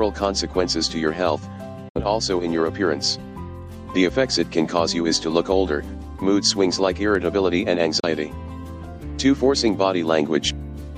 consequences to your health, also in your appearance. The effects it can cause you is to look older, mood swings like irritability and anxiety. 2. Forcing body language.